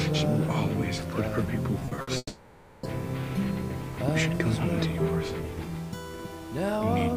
She always put her people first. You should come home to yours. You need